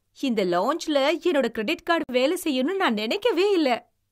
இந்த லாஞ்ச்ல என்னுடைய கிரெடிட் கார்டு வேலை செய்யும்னு நான் நினைக்கவே இல்ல!